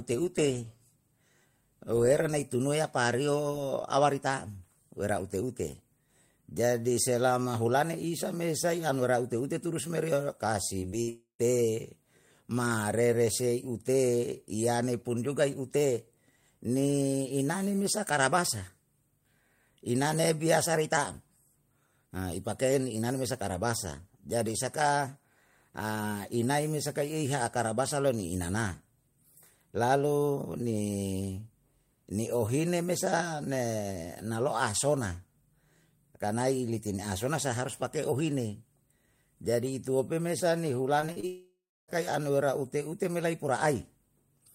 ama'u ra'ao tapi kalu